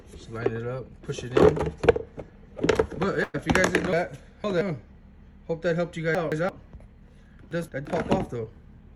Just line it up, push it in. But yeah, if you guys didn't know that, huh hope that helped you guys out. That does pop off though.